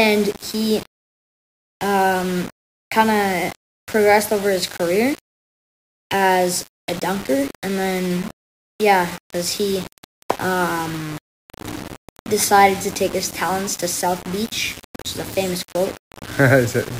and he um, kind of progressed over his career as a dunker. And then, yeah, because he. Um, decided to take his talents to South Beach, which is a famous quote. is, that,